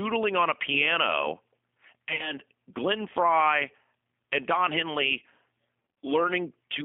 doodling on a piano, and Glenn Frey and Don Henley learning to